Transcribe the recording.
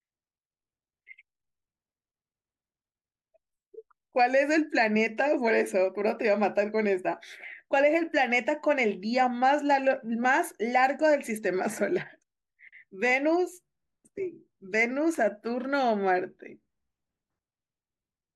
¿Cuál es el planeta? Por eso, pero te voy a matar con esta. ¿Cuál es el planeta con el día más, lalo- más largo del sistema solar? ¿Venus? Sí. ¿Venus, Saturno o Marte?